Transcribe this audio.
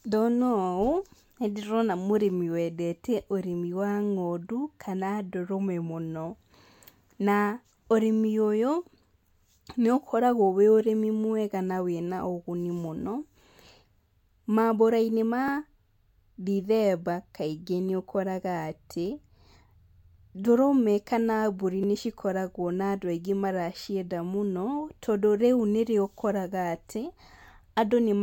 Ndona ũũ, nĩ ndĩrona mũrĩmi wandete ũrĩmi wa ng'ondu, kana ndũrũme mũno. Na ũrĩmi ũyũ, nĩ ũkoragwo wĩ ũrĩmi mwega na wĩna ũguni mũno, maambura-inĩ ma Ndithemba kaingĩ nĩ ũkoraga atĩ, ndũrũme kana mbũri nĩ cikoragwo na andũ aingĩ maracienda mũno, tondũ rĩu nĩrĩo ũkoraga atĩ, andũ nĩ